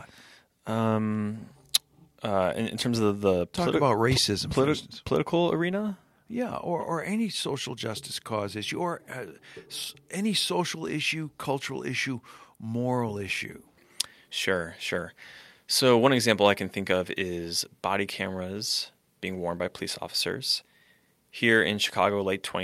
Um uh, in, in, terms of the politi- talk about racism, politi- political arena. Yeah, or, or any social justice cause issue, or uh, any social issue, cultural issue, moral issue. Sure, sure. So, one example I can think of is body cameras being worn by police officers. Here in Chicago, late